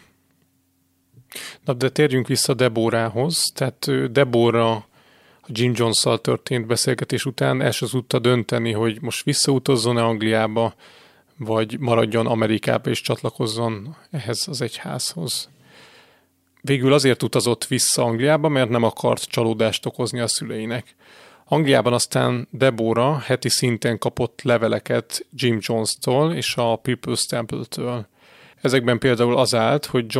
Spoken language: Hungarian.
Na de térjünk vissza Debórához, tehát Debóra Jim jones történt beszélgetés után el se tudta dönteni, hogy most visszautazzon-e Angliába, vagy maradjon Amerikába és csatlakozzon ehhez az egyházhoz. Végül azért utazott vissza Angliába, mert nem akart csalódást okozni a szüleinek. Angliában aztán Debora heti szinten kapott leveleket Jim Jones-tól és a People's Temple-től. Ezekben például az állt, hogy